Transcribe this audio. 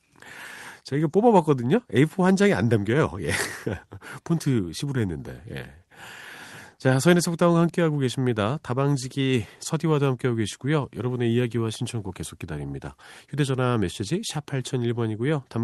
자, 이거 뽑아봤거든요. A4 한 장이 안 담겨요. 예. 폰트 10으로 했는데. 예. 자, 서인의 속다운 함께하고 계십니다. 다방지기 서디와도 함께하고 계시고요. 여러분의 이야기와 신청곡 계속 기다립니다. 휴대전화 메시지 샵 8001번이고요.